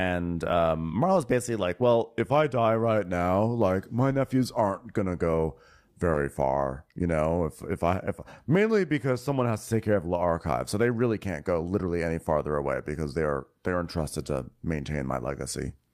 And um, Marlo's basically like, well, if I die right now, like my nephews aren't going to go very far, you know, if, if I, if mainly because someone has to take care of the archive. So they really can't go literally any farther away because they are, they're entrusted to maintain my legacy.